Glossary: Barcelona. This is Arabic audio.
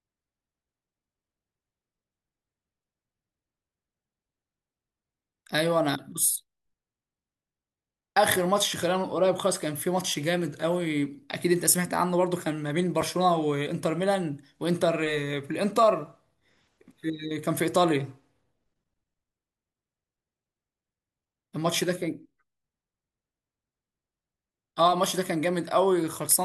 ايوه انا بص اخر ماتش خلال من قريب خالص كان في ماتش جامد قوي اكيد انت سمعت عنه برضو كان ما بين برشلونة وانتر ميلان وانتر في الانتر في- كان في ايطاليا الماتش ده كان اه الماتش ده كان جامد قوي